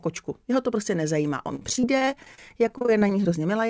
kočku. Jeho to prostě nezajímá. On přijde, jako je na ní hrozně milý